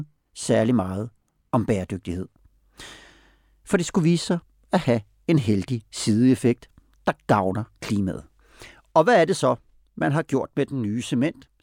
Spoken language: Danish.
særlig meget om bæredygtighed. For det skulle vise sig at have en heldig sideeffekt, der gavner klimaet. Og hvad er det så, man har gjort med den nye cement,